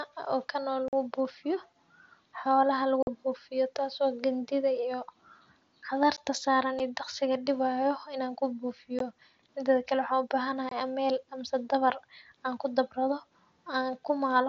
oo kan oo lagubufiyo xolaha lagubufiyo tas oo gandida iyo xadarta saran iyo daqsiga dibayo in an kabufiyo , midikale waxaan ubahanahay amel iyo dabar,